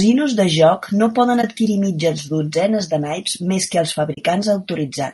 casinos de joc no poden adquirir mitges dotzenes de naips més que als fabricants autoritzats.